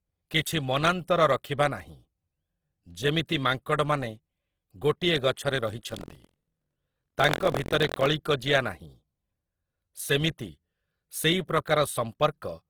କିଛି ମନାନ୍ତର ରଖିବା ନାହିଁ, ଯେମିତି ମାଙ୍କଡ଼ମାନେ ଗୋଟିଏ ଗଛରେ ରହିଛନ୍ତି, ତାଙ୍କ ଭିତରେ କଳି କଜିଆ ନାହିଁ, ସେମିତି ସେଇ ପ୍ରକାର ସମ୍ପର୍କ